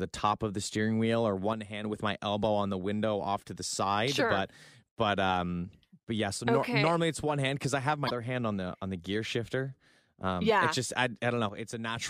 the top of the steering wheel or one hand with my elbow on the window off to the side. Sure. But but um but yeah. So okay. normally it's one hand because I have my other hand on the on the gear shifter. Um, yeah. It's just I, I don't know. It's a natural.